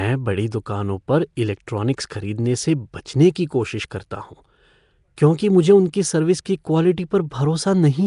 मैं बड़ी दुकानों पर इलेक्ट्रॉनिक्स खरीदने से बचने की कोशिश करता हूँ क्योंकि मुझे उनकी सर्विस की क्वॉलिटी पर भरोसा नहीं